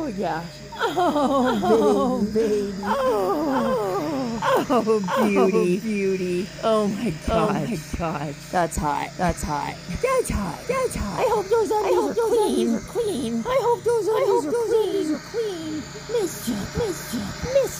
yeah. Oh, baby. Oh, oh, beauty. Oh, my gosh. That's hot. That's time. I hope those undies are clean. I hope those undies are clean. Mister.